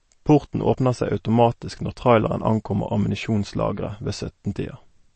Porten åpner seg automatisk når traileren ankommer ammunisjonslageret ved 17-tida.